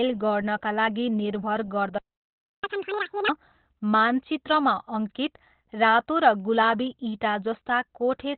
गर्नाका लागि निर्भर गर्दछन् भनेर हेर्न मानचित्रमा अङ्कित रातो र गुलाबी इँटा जस्ता कोठे